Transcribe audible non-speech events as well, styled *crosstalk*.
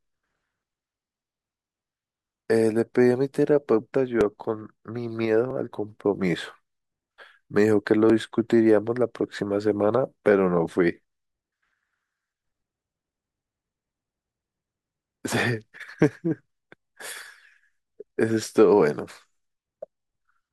eh, le pedí a mi terapeuta ayuda con mi miedo al compromiso. Me dijo que lo discutiríamos la próxima semana, pero no fui. *laughs* Sí, eso estuvo bueno.